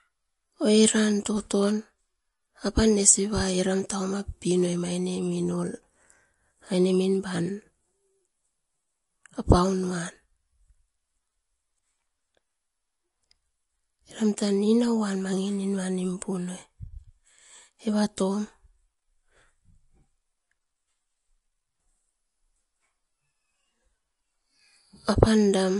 Oiran toton apan nesivai era taumapinoim ainemi no aineminpan or apaunuan eram tan ninauan manginimpunoi evatom, apan dam